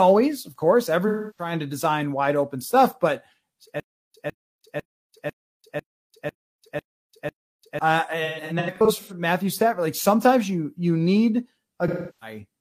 always, of course, everyone's to design wide open stuff, but at Uh, and and that goes for Matthew Stafford. Like sometimes you you need a